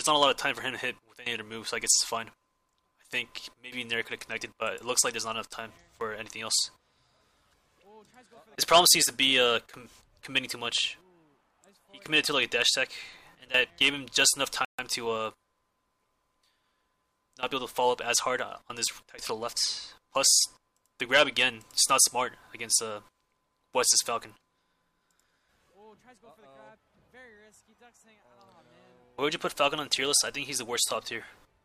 there's not a lot of time for him to hit with any other move, so I guess it's fine. I think maybe Nair could have connected, but it looks like there's not enough time for anything else. His problem seems to be uh, com committing too much. He committed to like a dash tech, and that gave him just enough time to uh, not be able to follow up as hard uh, on this tech to the left. Plus, the grab again, it's not smart against uh, West's Falcon. Oh, tries to go for the grab. Very risky. Ah, Where would you put Falcon on tier list? I think he's the worst top tier.